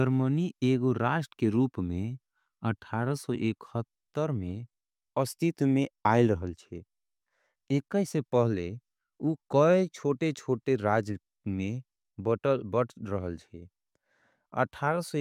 जर्मनी एक गो राष्ट्र के रूप में अठारह सौ इक्खटर में आए। रहल छे एकर से पहले ओ कई छोटे छोटे राज्य में बटाल। रहे छे एकर से पहले वो अठारह सौ